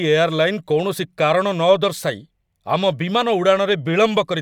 airline କୌଣସି କାରଣ ନଦର୍ଶାଇ ଆମ ବିମାନ ଉଡ଼ାଣରେ ବିଳମ୍ବ